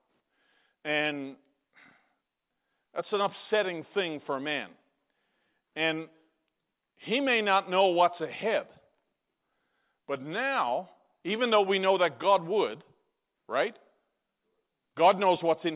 And that's an upsetting thing for a man. And he may not know what's ahead. But now, even though we know that God would, right? God knows what's in